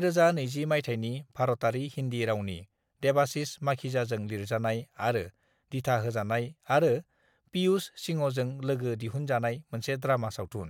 2020 मायथायनि भारतारि हिन्दि रावनि देवाशीष माखीजाजों लिरजानाय आरो दिथा होजानाय आरो पियुष सिंहजों लोगो-दिहुन जानाय मोनसे ड्रामा सावथुन।